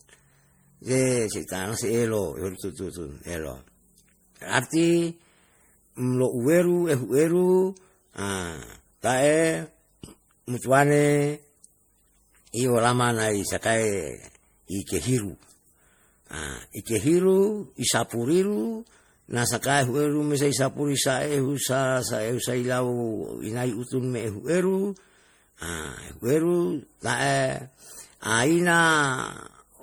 Ye si ta'ana si elo yori tu tut elo, berarti, umleuweru uhuwerun ta'e mutuwane iyo walama nai sakae ikehiru, ikehiru, isapuiru nasakae hueru me isapu isaehu sa, saehu lau inai utu me ehu eru, ehueru ta'e aina